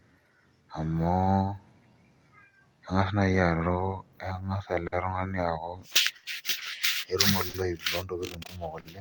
amu eng'as ele tung'ani aaku etum oloip loontokitin kumok oleng'